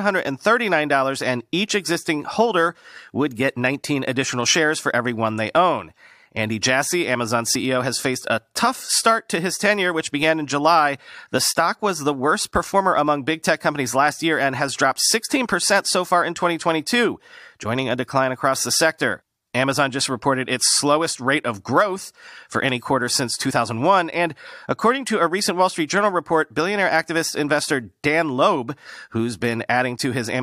$139, and each existing holder would get 19 additional shares for every one they own. Andy Jassy, Amazon CEO, has faced a tough start to his tenure, which began in July. The stock was the worst performer among big tech companies last year and has dropped 16% so far in 2022, joining a decline across the sector. Amazon just reported its slowest rate of growth for any quarter since 2001. And according to a recent Wall Street Journal report, billionaire activist investor Dan Loeb, who's been adding to his